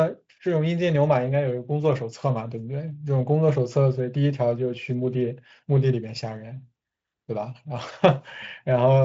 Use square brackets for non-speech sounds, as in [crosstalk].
这种阴间牛马应该有一个工作手册嘛，对不对？这种工作手册，所以第一条就去墓地墓地里面吓人，对吧？然后 [laughs] 然后